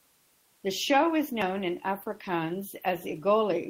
The show is known in Afrikaans as Egoli: